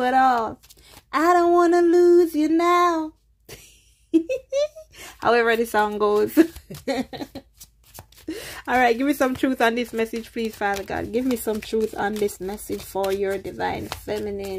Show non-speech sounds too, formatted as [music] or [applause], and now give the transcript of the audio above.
at all. I don't want to lose you now. [laughs] However the song goes all right give me some truth on this message please father god give me some truth on this message for your divine feminines